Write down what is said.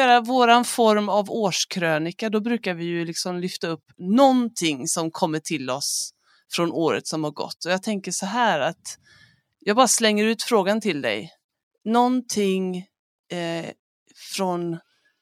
göra vår form av årskrönika, då brukar vi ju liksom lyfta upp någonting som kommer till oss från året som har gått. Och jag tänker så här att jag bara slänger ut frågan till dig. Någonting eh, från